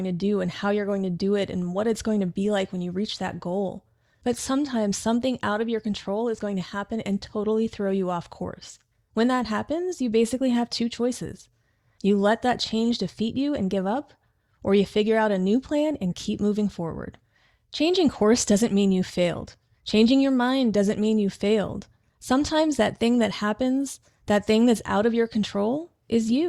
to do and how you're going to do it and what it's going to be like when you reach that goal. But sometimes something out of your control is going to happen and totally throw you off course. When that happens, you basically have two choices. You let that change defeat you and give up, or you figure out a new plan and keep moving forward. Changing course doesn't mean you failed. Changing your mind doesn't mean you failed. Sometimes that thing that happens, that thing that's out of your control, is you.